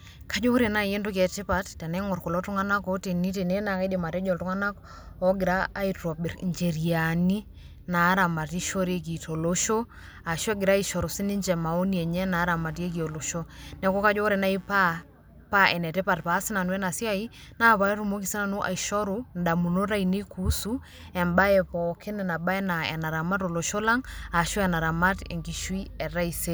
Kajo ore naai etoki etipat tenaingor kulo tunganak otoni tene. Naa kaidim atejo iltunganak ogira aitobir incheriani naramatishoreki tolosho, ashu egira aishoru sininche maoni enye naramatieki olosho. Neaku kajo ore naaji paa enetipat paas sinanu ena siai naa paatumoki sinanu aishoru damunot ainei kuhusu ebaye pookin naba enaa enaramat olosho lang ashu, enaramat enkishui e taisere.